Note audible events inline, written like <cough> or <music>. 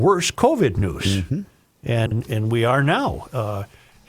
worse COVID news, mm-hmm. and and we are now. Uh, <laughs>